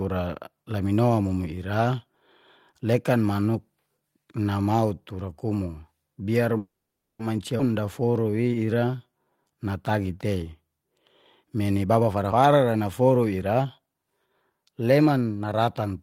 tura lamino mumu ira lekan manuk namau tura kumu, biar mancia woun daforu i ira natagi tei. Me ni baba fara-fara naforu ira leman naratan